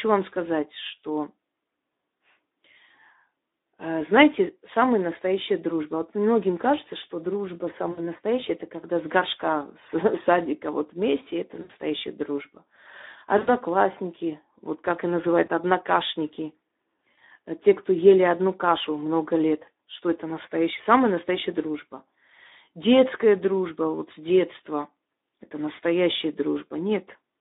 вам сказать, что Э, знаете, самая настоящая дружба. Вот многим кажется, что дружба самая настоящая, это когда с горшка, с садика вот вместе, это настоящая дружба. Одноклассники, вот как и называют, однокашники, э, те, кто ели одну кашу много лет, что это настоящая, самая настоящая дружба. Детская дружба, вот с детства, это настоящая дружба. Нет,